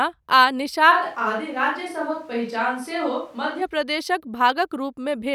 आ निषाद आदि राज्यसभक पहिचान सेहो मध्य प्रदेशक भागक रूपमे